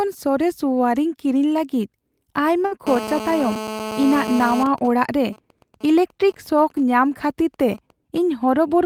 ᱠᱷᱚᱱ ᱥᱚᱨᱮᱥ ᱳᱭᱟᱨᱤᱝ ᱠᱤᱨᱤᱧ ᱞᱟᱹᱜᱤᱫ ᱟᱭᱢᱟ ᱠᱷᱚᱨᱪᱟ ᱛᱟᱭᱚᱢ ᱤᱧᱟᱹᱜ ᱱᱟᱶᱟ ᱚᱲᱟᱜ ᱨᱮ ᱮᱞᱤᱠᱟᱨᱴᱤᱠ ᱥᱚᱠ ᱧᱟᱢ ᱠᱷᱟᱹᱛᱤᱨᱛᱮ ᱤᱧ ᱦᱚᱨᱚᱵᱚᱨᱚᱧ